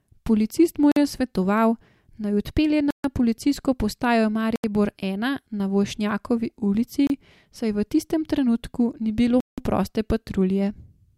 Policist mu je svetoval, naj odpelje na policijsko postajo Maribor I na Vošnjakovi ulici, saj v tistem trenutku ni bilo proste patrulje.